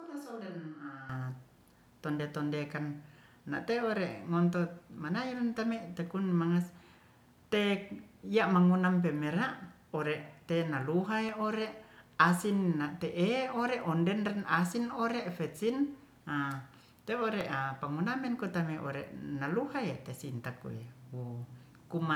solden-solden a tonde-tondeken na'teowere ngontot manailen te'me tekun mangas te'ya'mangunang pemera'ore'tenaluhai ore' asinna te'e ore onden ren asin ore fetsin a teore'a pangundamen kotamei ore' naluhai'e tesinta kuye wo kuman